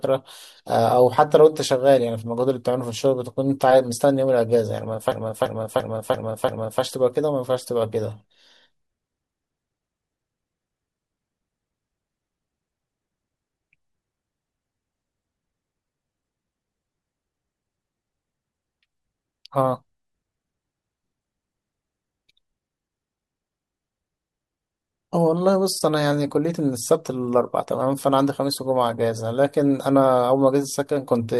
آه او حتى لو انت شغال يعني في المجهود اللي بتعمله في الشغل بتكون انت عايز- مستني يوم الاجازه يعني ما ينفعش تبقى كده وما ينفعش تبقى كده آه، والله بص انا يعني كليتي من السبت للاربع تمام فانا عندي خميس وجمعه اجازه لكن انا اول ما جيت السكن كنت